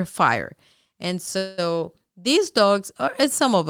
fire. And so these dogs are, and some of